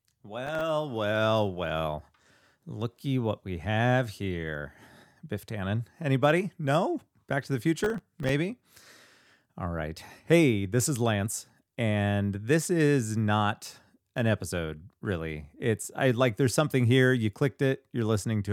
Well, well, well. Looky what we have here. Biff Tannen. Anybody? No? Back to the Future? Maybe? All right. Hey, this is Lance, and this is not an episode, really. It's I like there's something here, you clicked it, you're listening to